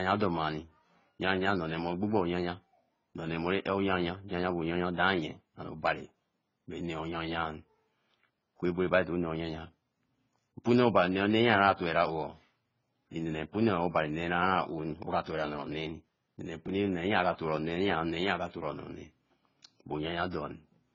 yayan debaeni, o'gbobu oyanya, yanyan bay anu adanyen and ebari bae nee eyanyan. Npuni ebari anee awoo, o ka tora nonee, yan ka tora nonee, bae yan